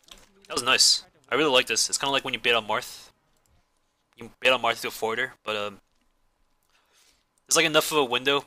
That was nice. I really like this. It's kind of like when you bait on Marth. You bait on Marth to a forwarder, but um, it's like enough of a window.